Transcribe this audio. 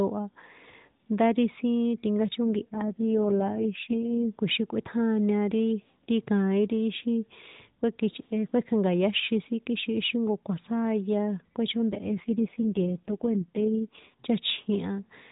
a ndá ti sin tinkachonkiha díos la ixi kjuixin kuitjaña ri ti kaín ti xi kuekichꞌe kuekjenka̱yáxin sin kixin íxi jnko kuasáya kuechóndehe sin ri sin nteto kuenté cháchjin a,